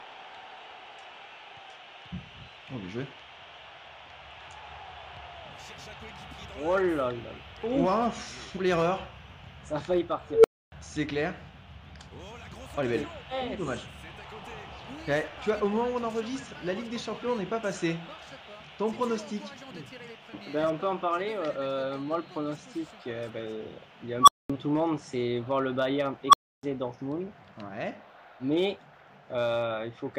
Oh, oh là là. l'erreur. Ça a failli partir C'est clair. Oh, les belles, eh. dommage. Eh, tu vois, au moment où on enregistre, la Ligue des Champions n'est pas passée. Ton pronostic ben, On peut en parler. Euh, moi, le pronostic, euh, ben, il est un comme tout le monde, c'est voir le Bayern écraser Dortmund. Ouais. Mais euh, il faut quand